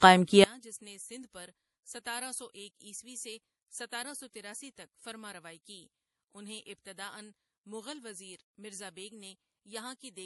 قائم کیا جس نے سندھ پر ستارہ سو ایک عیسوی سے ستارہ سو تراسی تک فرمانروائی کی انہیں ابتداًا مغل وزیر مرزا بیگ نے یہاں کی